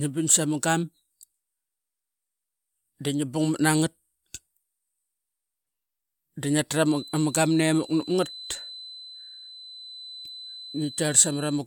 ngi bin samagan di ngi bungmat na ngat niatrama ama gam remuk nap ngat. Ngi tiarl samara ma